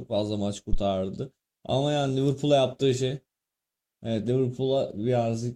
fazla maç kurtardı. Ama yani Liverpool'a yaptığı şey evet Liverpool'a birazcık